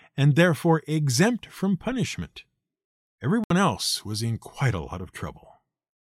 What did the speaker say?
and therefore exempt from punishment. Everyone else was in quite a lot of trouble.